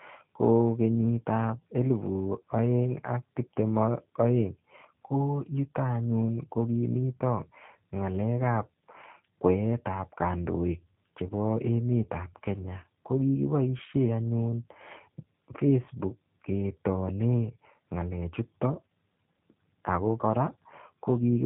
ko kenyitab 2022, ko yuto anyun ko kimito ngalekab kweetab kandoik chebo emetab Kenya ko kikiboisie anyun facebook ketoni ngalechuto ago kora ko